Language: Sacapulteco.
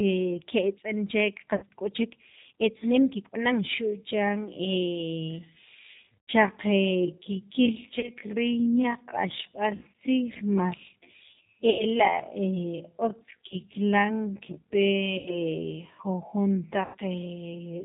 ke'etz'en chek qas k'o chek etz'eneem kiqab'anan xu' chan qas qiqil chek riij nik'yaj q'axb'al tziij rimal ela' otz kikilan kipe jujon taq